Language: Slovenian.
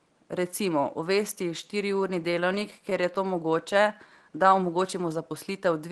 Recimo, uvesti štiriurni delavnik, kjer je to mogoče, da omogočimo zaposlitev